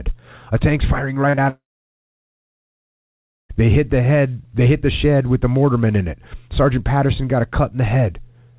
A tank's firing right at They hit the head they hit the shed with the mortarman in it. Sergeant Patterson got a cut in the head.